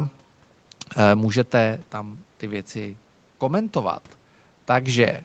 Eh, můžete tam ty věci komentovat. Takže